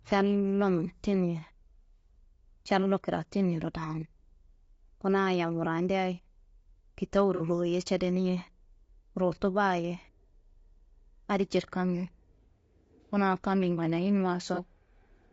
callo nottini ye, callo gratin yero daan. Kuna yam wurandeayi kitawuro ruye cedeni ye, ruwutu baa- ye adi cirkando kuna kammi manayinwaso